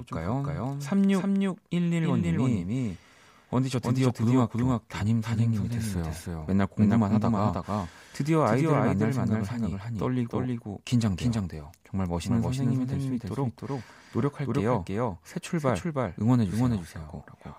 좀 볼까요? 3611번님이 언니 저 드디어 고등학교 담임 선생님이 됐어요. 맨날 공부만 하다가 드디어 아이들을 만날 생각을 하니 떨리고 긴장돼요. 정말 멋있는 선생님이 될 수 있도록 노력할게요. 새 출발 응원해주세요. 라고